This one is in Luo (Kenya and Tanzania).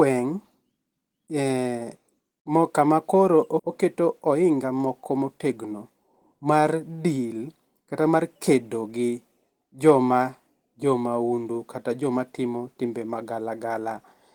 gweng' kama koro oinga moko motegno mar deal kata mar kedo gi joma, jo maundu kata jo ma timo timbe magalagala